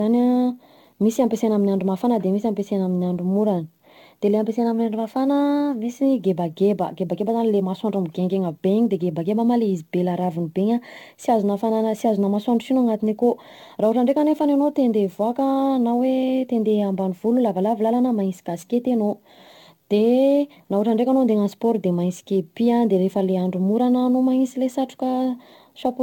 zany misy ampiasaina amin'ny andro mfana de misy ampiasaina amin'ny andro morana de le ampiasaina amin'ny andro mafana misy ny gebageba, gebageba zany le masoandro migaingaina be iny, de gebageba ma le izy be la ravina be de sy azon'ny hafanana, sy azona masoandro sy anao anatiny akao raha ohatra ndreka anao te andeha hivoaka na hoe andeha ambanivolo lavalava i lalana de manisy kaskety anao, de raha ohatra ndeka anao te hagnano sport de manisy kepi an de rehefa le andro morana manao le satroka, chapeau